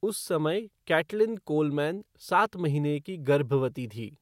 उस समय Caitlin Coleman सात महीने की गर्भवती थी।